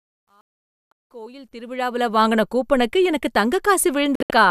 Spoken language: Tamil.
கோயில் திருவிழாவுல வாங்குன கூப்பனுக்கு எனக்கு தங்க காசு விழுந்திருக்கா!